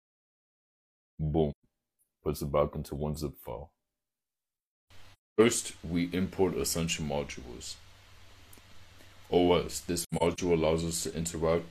Boom, puts it back into one zip file. First, we import Ascension modules. OS, this module allows us to interact